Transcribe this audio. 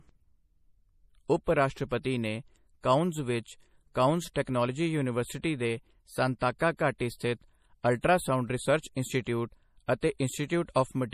ਉਪ ਰਾਸ਼ਟਰਪਤੀ ਨੇ ਕਾਉਨਸ ਵਿੱਚ ਕਾਉਨਸ ਟੈਕਨੋਲੋਜੀ ਯੂਨੀਵਰਸਿਟੀ ਦੇ ਸਾਂਤਾਕਾ ਘਾਟੀ ਸਥਿਤ ਅਲਟਰਾ ਸਾਂਊਡ ਰਿਸਰਚ ਇੰਸਟੀਟਿਊਟ ਅਤੇ ਇੰਸਟੀਟਿਊਟ ਆਵ੍